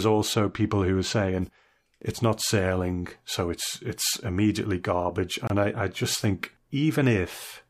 also people who are saying, it's not Serling, so it's it's immediately garbage. And I, I just think even if